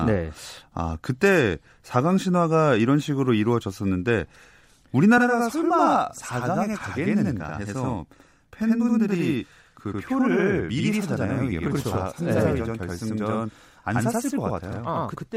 네. 아 그때 4강 신화가 이런 식으로 이루어졌었는데 우리나라가 설마 4강에 가겠는가 해서 팬분들이 그 표를 미리 사잖아요. 이게 뭐 그렇죠. 뭐 3, 4위 전 결승전 안 샀을 것 같아요. 아, 그때